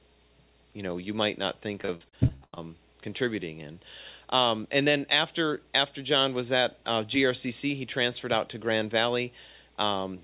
you know, you might not think of um, contributing in. Um, and then after after John was at uh, GRCC, he transferred out to Grand Valley. Um,